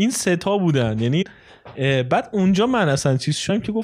این ستا بودن یعنی بعد اونجا من اصلا چیز شدم که